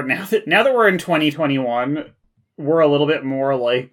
now that now that we're in 2021 we're a little bit more like